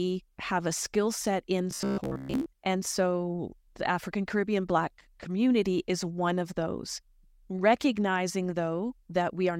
have a skill set in supporting. And so the African Caribbean Black community is one of those. Recognizing, though, that we are